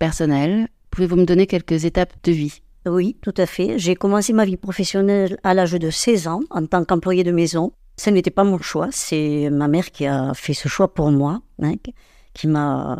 personnel Pouvez-vous me donner quelques étapes de vie Oui, tout à fait. J'ai commencé ma vie professionnelle à l'âge de 16 ans en tant qu'employée de maison. Ce n'était pas mon choix, c'est ma mère qui a fait ce choix pour moi. Hein qui m'a